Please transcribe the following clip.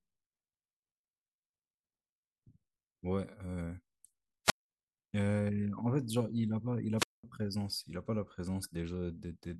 Ouais, ouais. Euh, en fait, genre, il a pas, il a présence, il a pas la présence des, jeux- des, des,